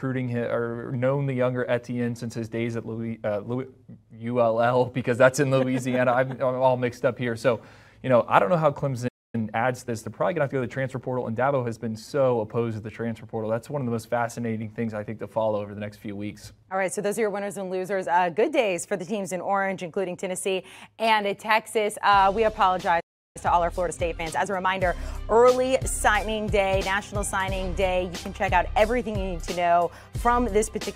recruiting him, or known the younger Etienne since his days at Louis, uh, Louis, ULL because that's in Louisiana. I'm, I'm all mixed up here. So you know, I don't know how Clemson adds this. They're probably going to have to go to the transfer portal, and Dabo has been so opposed to the transfer portal. That's one of the most fascinating things I think to follow over the next few weeks. All right, so those are your winners and losers. Uh, good days for the teams in orange, including Tennessee and Texas. Uh, we apologize to all our Florida State fans. As a reminder, early signing day, National Signing Day, you can check out everything you need to know from this particular